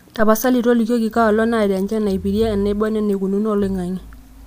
tapasali tolikioki kaaolong' naata enchan aipirie enaibon eneikununo oloing'ang'e